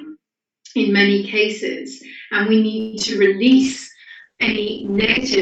in many cases, and we need to release any negative